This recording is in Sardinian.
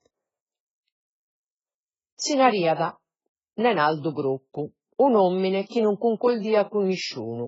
Si naraiat Nenaldu Crocu, un'omine chi no cuncordaiat cun nisciunu,